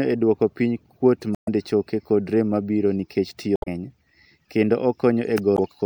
e duoko piny kuot fuonde choke kod rem mabiro nikech tich mangeny, kendo okonyo e goruok